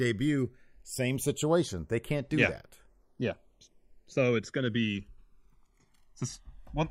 debut. Same situation. They can't do yeah. that. Yeah. So it's going to be. just, well,